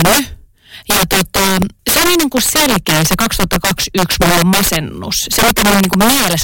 nyt, ja tota, se oli niin, niin kuin selkeä se 2021 mulla masennus. Se, mitä mun niin kuin mielessä